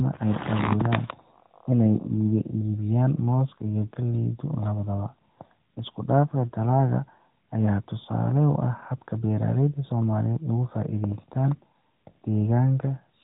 ay awoodaan inay iibin karaan moos iyo galley labadaba. Isku-dhafka dalaggan ayaa tusaale u ah habka beeralayda Soomaaliyeed ay uga faa'iideysanayaan deegaanka